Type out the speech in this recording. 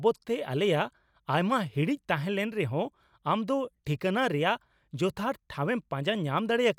ᱵᱟᱵᱚᱫᱛᱮ ᱟᱞᱮᱭᱟᱜ ᱟᱭᱢᱟ ᱦᱤᱬᱤᱡ ᱛᱟᱦᱮ ᱞᱮᱱ ᱨᱮᱦᱚ ᱟᱢ ᱫᱚ ᱴᱷᱤᱠᱟᱹᱱᱟ ᱨᱮᱭᱟᱜ ᱡᱚᱛᱷᱟᱛ ᱴᱷᱟᱣᱮᱢ ᱯᱟᱸᱡᱟ ᱧᱟᱢ ᱫᱟᱲᱮ